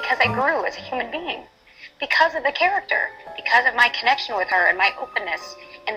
because I grew as a human being because of the character, because of my connection with her and my openness and